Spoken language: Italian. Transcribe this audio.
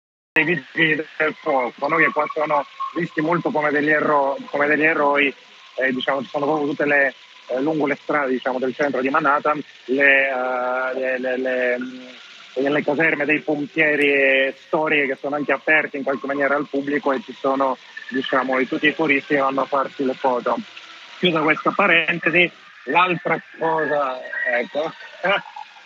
camionetta dei vigili del fuoco, noi qua sono visti molto come degli, erro, come degli eroi, eh, diciamo, ci sono proprio tutte le, eh, lungo le strade diciamo, del centro di Manhattan, le, uh, le, le, le nelle caserme dei pompieri storiche che sono anche aperte in qualche maniera al pubblico e ci sono diciamo, tutti i turisti che vanno a farsi le foto. Chiusa questa parentesi, l'altra cosa, ecco.